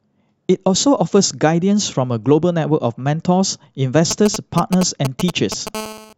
it also offers guidance from a global network of mentors investors partners and teachers